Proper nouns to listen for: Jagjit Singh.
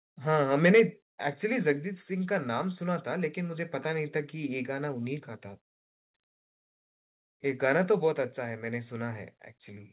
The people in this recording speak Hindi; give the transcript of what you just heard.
हाँ हाँ मैंने एक्चुअली जगजीत सिंह का नाम सुना था लेकिन मुझे पता नहीं था कि ये गाना उन्हीं का था ये गाना तो बहुत अच्छा है मैंने सुना है एक्चुअली